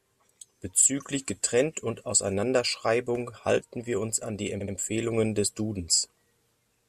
Bezüglich Getrennt- und Auseinanderschreibung halten wir uns an die Empfehlungen des Dudens.